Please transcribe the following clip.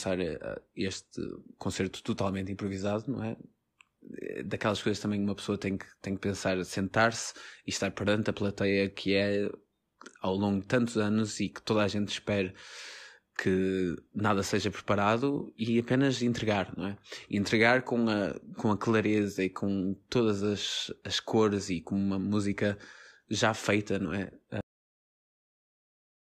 eh, este concerto totalmente improvisado, não é? Daquelas coisas também que uma pessoa tem que, tem que pensar, sentar-se e estar perante a plateia que é ao longo de tantos anos e que toda a gente espera que nada seja preparado e apenas entregar, não é? Entregar com a, com a clareza e com todas as, as cores e com uma música já feita, não é?